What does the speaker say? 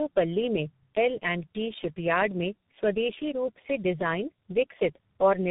कट्टुपल्ली में L and T shipyard में स्वदेशी रूप से डिज़ाइन, विकसित और